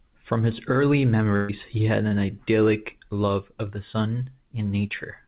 From his early memories he had an idyllic love of the sun and nature.